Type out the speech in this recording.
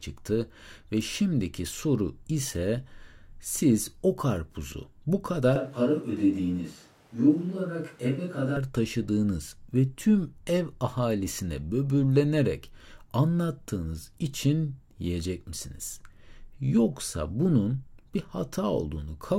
çıktı ve şimdiki soru ise siz o karpuzu bu kadar para ödediğiniz, yorularak eve kadar taşıdığınız ve tüm ev ahalisine böbürlenerek anlattığınız için yiyecek misiniz? Yoksa bunun bir hata olduğunu